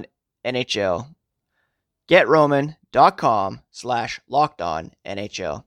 NHL. Getroman.com slash locked on NHL.